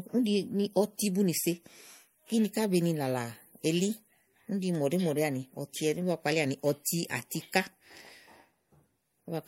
úni ɖi ni ɔti bu nì se úni ká be ni làlà elí úni ɖi mòɖèé mòɖèé àni ówó ba kpalíà ni ɔtiàtiká ówó ba